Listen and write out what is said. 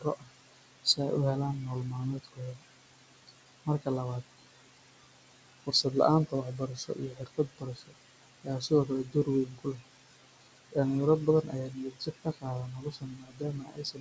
darro ah si ay u helaan nolol maalmeedkooda. Marka labaad, fursad la’aanta waxbarasho iyo xirfad barasho ayaa sidoo kale door weyn ku leh; dhalinyaro badan ayaa niyad jab ka qaada nolosha maadaama aysan helin